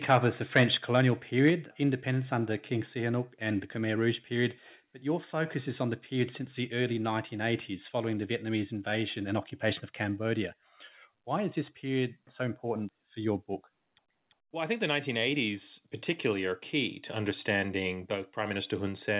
covers the French colonial period, independence under King Sihanouk, and the Khmer Rouge period, but your focus is on the period since the early 1980s, following the Vietnamese invasion and occupation of Cambodia. Why is this period so important for your book? Well, I think the 1980s particularly are key to understanding both Prime Minister Hun